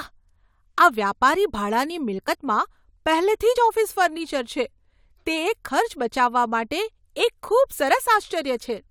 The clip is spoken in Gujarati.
આ વ્યાપારી ભાડાની મિલકતમાં પહેલેથી જ ઓફિસ ફર્નિચર છે તે એક ખર્ચ બચાવવા માટે એક ખૂબ સરસ આશ્ચર્ય છે.